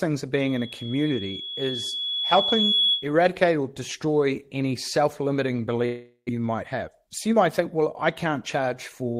things of being in a community is helping eradicate or destroy any self-limiting beliefs you might have. So you might think, well, I can't charge for